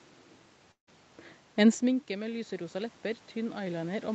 En sminke med lyserosa lepper, tynn eyeliner og